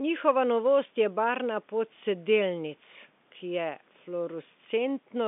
Njihova novost je barva podsedelnic, ki je fluorescentno